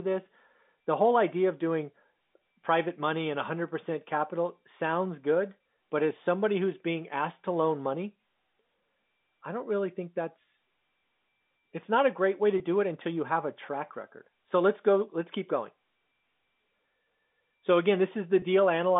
this. The whole idea of doing private money and 100% capital sounds good, but as somebody who's being asked to loan money, I don't really think that's it's not a great way to do it until you have a track record. So let's go let's keep going. So again, this is the deal